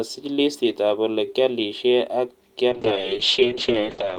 asiich liistiitap ole kyaliisye ak kyalntayiisyen sheaitap